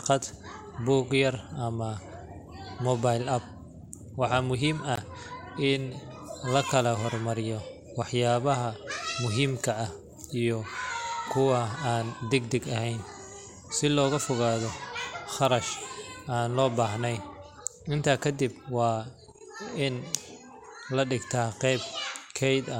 warqad, buug yar, ama mobile app. Waxaa muhiim ah in la kala hormariyo waxyaabaha muhiimka ah iyo kuwa aan degdeg ahayn, si looga fogaado kharash aan loo baahnayn. Intaa ka dib, waa in la dhigtaa qeyb kayd